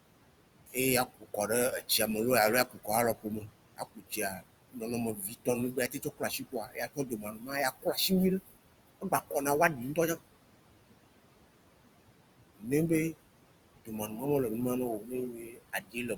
e ya ku kɔɖe etsiame lo ya ku kɔɖe alɔ ko me, a ku tsia nenome vitɔme be ya te tsɔ klɔ ashi kpoa ya te tsɔ demanu ma ya tsɔ klɔ ashi nyuiɖe, egba kɔ na wu aɖi ŋtɔ tsã. Ne be demanu ma me le numa ne enyi be aɖi le